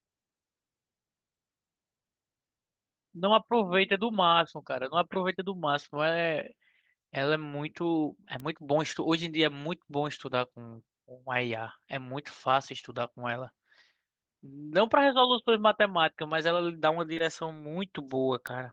Não aproveita do máximo, cara. Não aproveita do máximo. É, ela é muito, é muito bom estu- Hoje em dia é muito bom estudar com, com a IA. É muito fácil estudar com ela. Não para resoluções matemáticas, mas ela lhe dá uma direção muito boa, cara.